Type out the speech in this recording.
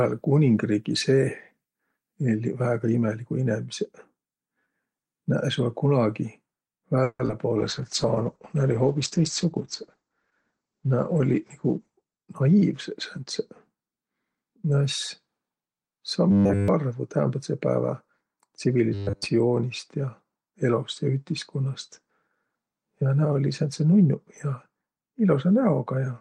Sääl kuningriigi seeh elliq väega imeliguq inemiseq. Nä es olõq kunagi välläpoolõ säält saanuq. Nä olliq hoobis tõistsugudsõq. Nä olliq nigu naiivsõq sääntseq. Nä es saaq midägi arvo täämbädse päävä tsivilisatsioonist ja elost ja ütiskunnast. Ja nä olliq sääntseq nunn'uq ja ilosa näoga ja,